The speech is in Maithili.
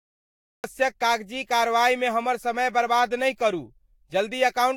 अनावश्यक कागजी कारवाइमे हमर समय बर्बाद नहि करू। जल्दी अकाउंट